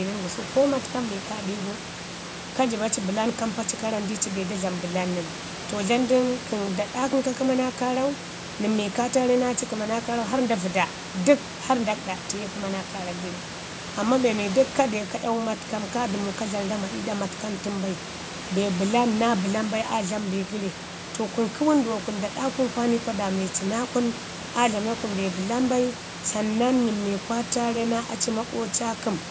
nən, gusku ko matkam mi ka ɗi gu ka jiba bəlan ka ramu di ci be da dlami bəlan nən, to dlamən, kəm da ɗa kəm ka kəna naa kawak, ni mi ka tare naa ci kəma kaaruu hau nda vəda, dək hau ndak ɗa tiye kəma naa kaarak gəri. Amma be mi dək ka de ka yawu matkam ka dəmu ka dlami ii ɗa matkam tən bai be bəlan naa bəlan bai aa dlama bi gəri, bo kun ka wənduwa kun da ɗa kun kwa nikwa dameci naa kun, a a dlame kun be bəlan bai sannau nən mi kwa tare naa aci makwabca kəm